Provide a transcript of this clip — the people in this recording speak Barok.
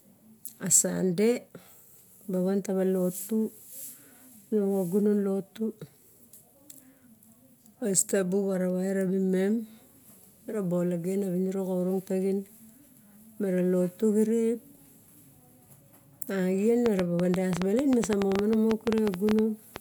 a sunday ba van tava lotu, nao xa gunon lotu, esta bu varavai ra vimem rabo logen a viniro xaorong taxin, mera lotu xirip, axien mera ba van das balin me sa momonong mom kure xa gunon.